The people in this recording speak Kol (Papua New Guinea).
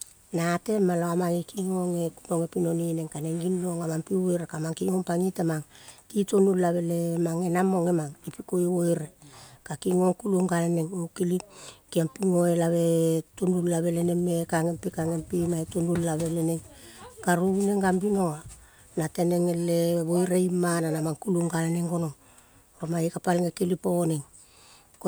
na atema la mange kingong kunonge pino ne neng kaneng ginong amang pi vere kamang kingong pangoi temang ti tonuelave le mang. Ngenang mo ngenang ipi ko ivere ka kingong kulong galneng. Ngo kiong ping ngoelave tonuolave leneng me. Kange mpe, kange mpe ima itonuolave l neng karovu neng gambinoga na teneng ele vere imana namang kulong galneng gonong ko mae ka palnge kele poneng